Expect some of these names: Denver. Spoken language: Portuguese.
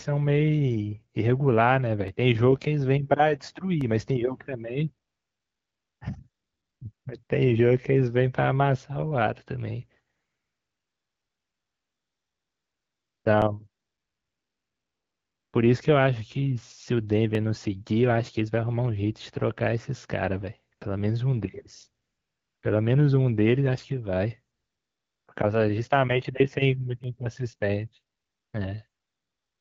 são meio irregular, né, velho? Tem jogo que eles vêm pra destruir, mas tem jogo também, mas tem jogo que eles vêm pra amassar o aro também. Então, Por isso que eu acho que se o Denver não seguir, eu acho que eles vão arrumar um jeito de trocar esses caras, velho. Pelo menos um deles. Pelo menos um deles acho que vai. Por causa justamente desse aí muito inconsistente. É,